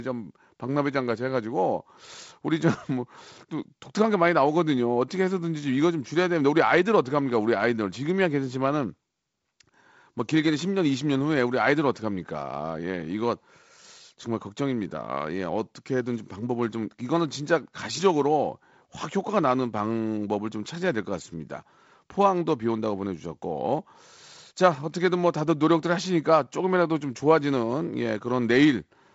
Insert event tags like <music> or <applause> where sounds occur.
좀 박람회장 같이 해가지고 우리 좀 뭐 또 <laughs> 독특한 게 많이 나오거든요. 어떻게 해서든지 좀 이거 좀 줄여야 됩니다. 우리 아이들 어떻게 합니까? 우리 아이들. 지금이야 괜찮지만은 뭐 길게는 10년, 20년 후에 우리 아이들 어떻게 합니까? 예, 이거 정말 걱정입니다. 아, 예, 어떻게든 좀 방법을 좀 이거는 진짜 가시적으로 확 효과가 나는 방법을 좀 찾아야 될 것 같습니다. 포항도 비 온다고 보내주셨고. 자, 어떻게든 뭐 다들 노력들 하시니까 조금이라도 좀 좋아지는 예, 그런 내일